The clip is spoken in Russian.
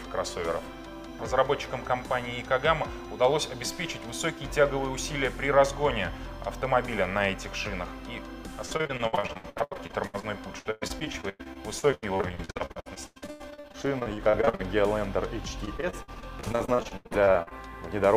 и кроссоверов. Разработчикам компании Икагама удалось обеспечить высокие тяговые усилия при разгоне автомобиля на этих шинах и Особенно важно короткий тормозной путь, что обеспечивает высокий уровень безопасности. Шина Якогама Geolander HTS, предназначенная для